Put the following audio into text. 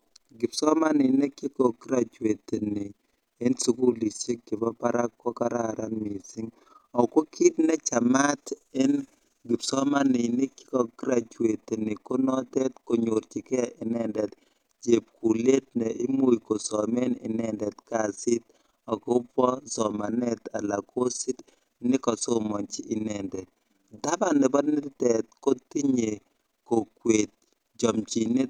Kipsomaninik che ko graduateni en sukulishek chebo barak ko kararan mising' ak ko kiit nechamat en kipsomaninik che ka graduateni ko notet konyorchike inendet chepkulet neimuch kosomen inendet kasit akobo somanet alaan kosit nekosomonji inendet, taban nebo nitet kotinye kokwet chomchinet